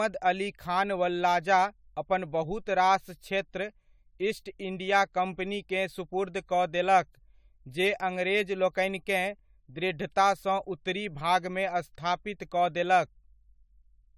अली खान वल्लाजा अपन बहुत रास क्षेत्र ईस्ट इण्डिया कम्पनीकेँ सुपुर्द कऽ देलक, जे अङ्ग्रेजलोकनिकेँ दृढ़तासँ उत्तरी भागमे स्थापितकऽ देलक।